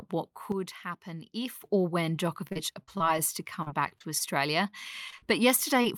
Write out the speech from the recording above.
what could happen if or when Djokovic applies to come back to Australia. But yesterday,